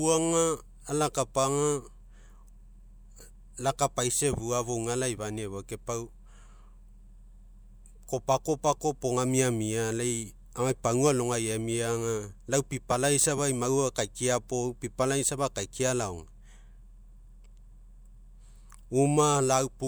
apuga alakapaga, lakapaisa efua, fouga laifania efua, kai pau, kopakapa koa opoga miamia, lai amai pagua alogai emiaga, lau pipalagai safa, imau akaikia puo pipalagai safa akaikia laoge. Umalaupugua,